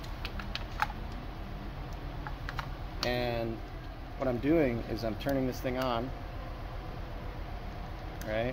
And what I'm doing is I'm turning this thing on, right?